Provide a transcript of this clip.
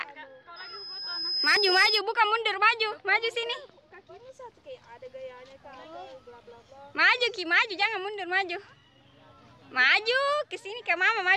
maju maju bukan mundur maju maju sini maju ki maju jangan mundur maju maju ke sini ke mama maju